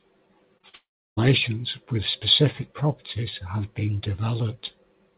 Formulations with specific properties have been developed.